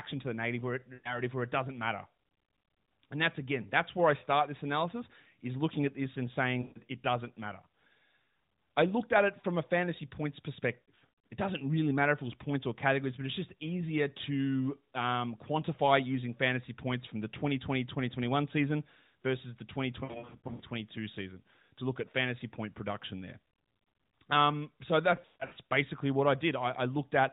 to the narrative where it, narrative where it doesn't matter. And that's again, that's where I start this analysis is looking at this and saying that it doesn't matter. I looked at it from a fantasy points perspective. It doesn't really matter if it was points or categories, but it's just easier to um, quantify using fantasy points from the 2020 2021 season versus the 2021 2022 season to look at fantasy point production there. Um, so that's that's basically what I did. I, I, looked at